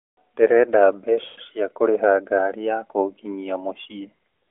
Ndĩrenda mbeca cĩa kũrĩha ngari ya kũnginyia mũciĩ